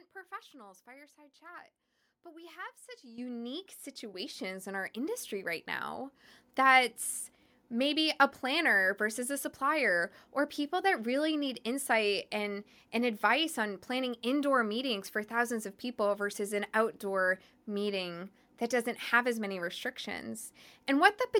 professionals, fireside chat. But we have such unique situations in our industry right now that's maybe a planner versus a supplier or people that really need insight and, and advice on planning indoor meetings for thousands of people versus an outdoor meeting that doesn't have as many restrictions and what the